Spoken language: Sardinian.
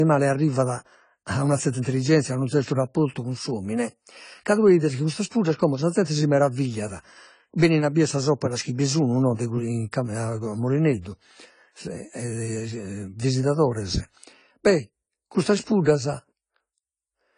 arrivat a una zerta intelligenzia, unu zertu rapportu cun s'omine ca tue 'ides chi custas puddas como sa zente si meravigliat, benin a biere sas operas chi bi sun no de Mulineddu, se e visidadores, beh custas puddas